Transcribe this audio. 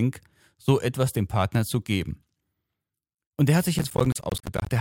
so etwas dem Partner zu geben. Und er hat sich jetzt Folgendes ausgedacht. Er